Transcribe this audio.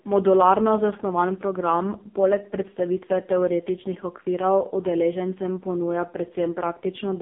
Modularno zasnovan program, poleg predstavitve teoretičnih okvirov, udeležencem ponuja predvsem praktično